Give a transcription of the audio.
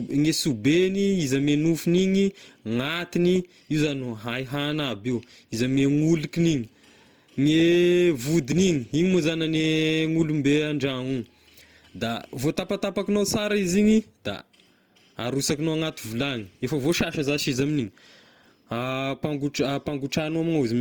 ny sobeagny izy ame nofony igny, ny atigny io zagny hay hagny aby io, izy ame molokigny igny, gne vodiny igny, igny moa zagny agne olom-be an-dragno ao, da voatapatapakagnao sara izy igny da arosakignao anaty vilagny efa voasasa zashy izy amin'igny, ampangotra- ampangotrahignao moa izy